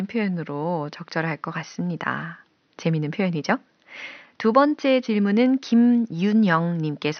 표현으로 적절할 것 같습니다. 재미있는 표현이죠? 두 번째 질문은 김윤영님께서